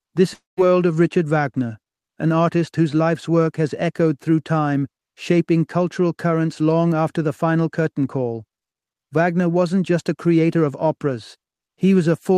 This world of Richard Wagner, an artist whose life's work has echoed through time, shaping cultural currents long after the final curtain call. Wagner wasn't just a creator of operas, he was a force